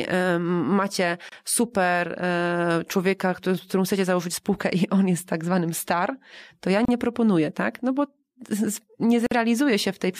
um, macie super um, człowieka, który, z którym chcecie założyć spółkę i on jest tak zwanym star, to ja nie proponuję, tak? No bo nie zrealizuje się w tej